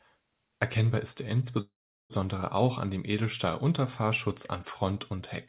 Erkennbar ist er insbesondere auch an dem Edelstahl-Unterfahrschutz an Front und Heck.